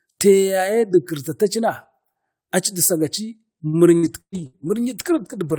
teka di kirchachaci aci disayaci miryik kiri, mir yet kiri ku du